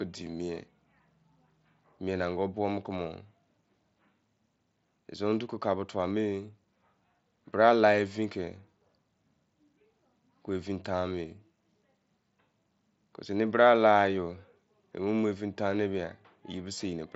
ke di mie, nuieme ka an-go bu mu-kumor izon fu ke kara fua mern ala vain ke vain ka me, reni bra la-a yor ke vain tain yo bie seimu